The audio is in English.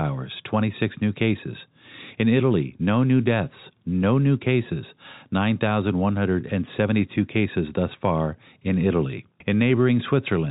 hours, 26 new cases. In Italy, no new deaths, no new cases, 9,172 cases thus far in Italy. In neighboring Switzerland,